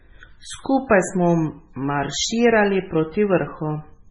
Skupaj smo marširali proti vrhu.